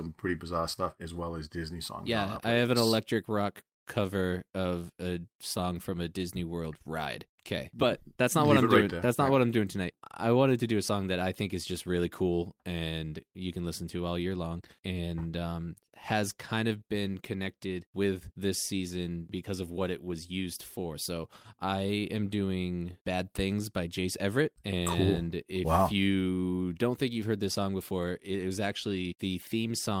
some pretty bizarre stuff as well as Disney songs. Yeah, I have an electric rock cover of a song from a Disney World ride. Okay. But that's not Leave what I'm doing. that's not what I'm doing tonight. I wanted to do a song that I think is just really cool and you can listen to all year long and um, has kind of been connected with this season because of what it was used for. So I am doing Bad Things by Jace Everett. And cool. if wow. you don't think you've heard this song before, it was actually the theme song